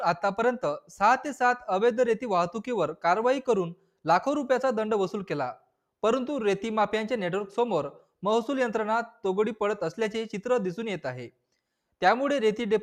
आतापर्यंत सहा ते सात अवैध रेती वाहतुकीवर कारवाई करून लाखो रुपयाचा दंड वसूल केला परंतु रेती माफियांच्या नेटवर्कसमोर महसूल यंत्रणा तोगडी पडत असल्याचे चित्र दिसून येत आहे त्यामुळे रेती डेपो